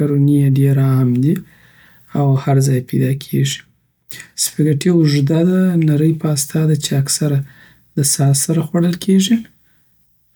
ماکاروني یی ډیر عام دی او هرځای پیداکیږی سپېګېټي اوږده، نری پاستا ده، چې اکثره د ساس سره خوړل کېږي.